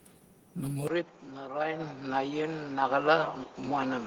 Namurit, narain, naien, nagala, muanam.